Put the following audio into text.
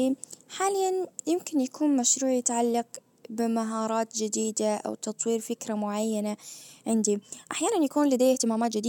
حاليا يمكن يكون مشروع يتعلق بمهارات جديدة او تطوير فكرة معينة عندي احيانا يكون لديه اهتمامات جديدة